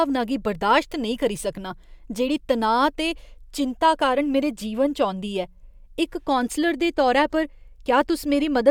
भावना गी बर्दाश्त नेईं करी सकनां जेह्ड़ी तनाऽ ते चिंता कारण मेरे जीवन च औंदी ऐ, इक कौंसलर दे तौरै पर, क्या तुस मेरी